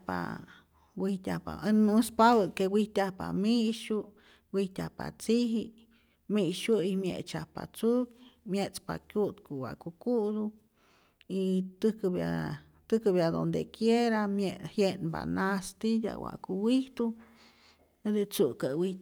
wijtyajpa ät muspapä't ke wijtyajpa mi'syu, wijtyajpa tziji, mi'syu'i mye'tzyajpa tzuk, mye'tzpa kyu'ku wa'ku ku'tu y täjkäpya täjkäpya donde quiera, mye' jye'npa nas titya'p wa'ku wijtu, jete tzu'kä'